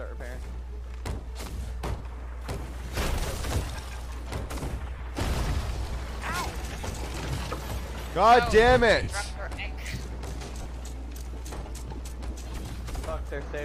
start repairing. God oh, damn it! Fuck their